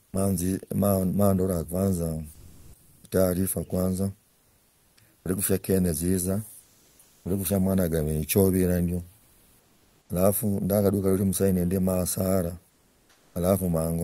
Mala ndolaa kwanza taarifa kwanza loleks shia, kenya ezitzaa, loleku chia mwana alie chuba elo ndio, halafu ndakaduka msandi mala esala halafs maangona.